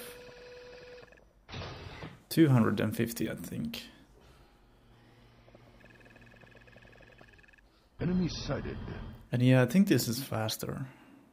250, I think. Enemy sighted. And yeah, I think this is faster.